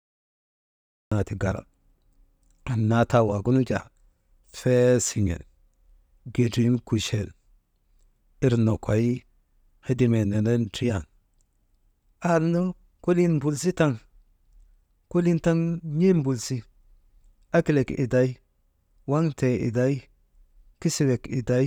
gujinteenaati gara, annaa taa waagunu jaa, fee siŋen girim kuchen ir nokoy hedimee nenen ndriyan anna kolin mbulsitan, kolin taŋ n̰em mbulsi, akilek iday waŋtee iday, kisiyek iday